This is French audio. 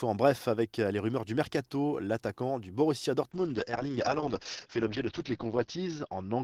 en bref avec euh, les rumeurs du mercato. L'attaquant du Borussia Dortmund, Erling Haaland, fait l'objet de toutes les convoitises. En